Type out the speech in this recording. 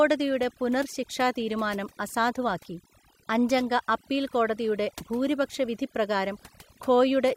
ഹൈക്കോടതിയുടെ പുനർ ശിക്ഷാ തീരുമാനം അസാധുവാക്കി, അഞ്ചംഗ അപ്പീൽ കോടതിയുടെ ഭൂരിപക്ഷ വിധി പ്രകാരം ഖോയുടെ